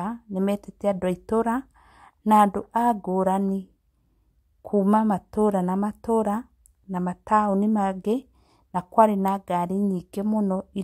nĩ metĩte andũ a itũra na andũ angũrani, kuuma matũra na matũra, na mataoni mangĩ, na kwarĩ na ngari nyingĩ mũno,